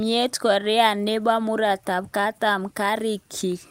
tyemet Korea nebo murotakatam kariik chiik